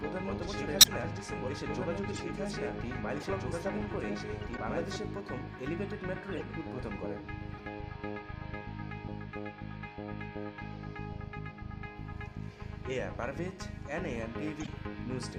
গত বছরের আঠাশ ডিসেম্বর প্রধানমন্ত্রী শেখ হাসিনা দেশের যোগাযোগের ইতিহাসের একটি মাইলফলক স্থাপন করে বাংলাদেশের প্রথম এলিভেটেড মেট্রো রেল উদ্বোধন করেন A R Parvez N A M TV news